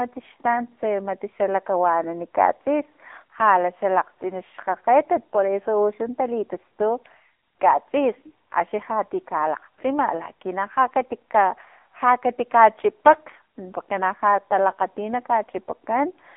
mat xtan tse mat lakawanan katsis lha la xa lakgtsin xkgakgetat por eso uxa ta li taxtu katsis axni lhati ka lagktsima laki na hla ka lha kati kachipak porque na hla ta lakgati na kachipakan